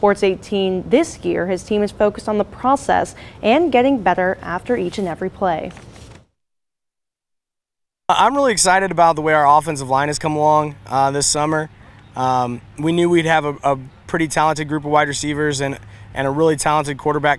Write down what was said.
Sports 18 this year his team is focused on the process and getting better after each and every play. I'm really excited about the way our offensive line has come along uh, this summer. Um, we knew we'd have a, a pretty talented group of wide receivers and and a really talented quarterback